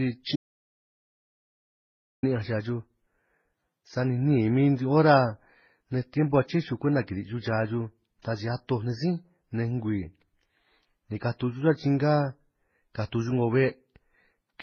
si chinaa kuni'ñanj cha chuj sani niin min ora nej tiempo aché chuj kwenta kiri chuj cha chuj, taj si atoj nej sí nej ngwii ni katu chuj chuhua chingá katu chuj 'ngo be',